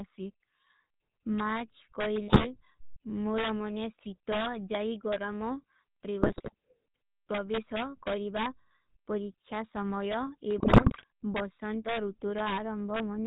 ରିଯାସୀ। ମାଚ କଈଲେ ମୁଲା ମନେ ସିତା ଜାଈ ଗରମ ପ୍ରିଵସ୍ତ ପ୍ରଵେଶ କରୀବା ପରିଚ୍ଚା ସମଯା ଏବାଂ ବସଂତ ରୁତୁରା ଆରଂଭା ମନେ